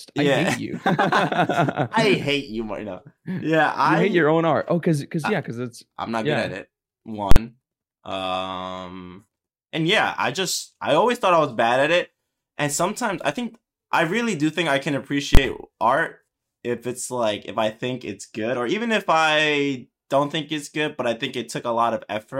I yeah. hate you. I hate you, Martina. Yeah, I you hate your own art. Oh, cause, cause yeah, cause it's I'm not yeah. good at it. One, um, and yeah, I just I always thought I was bad at it, and sometimes I think I really do think I can appreciate art if it's like if I think it's good, or even if I don't think it's good, but I think it took a lot of effort,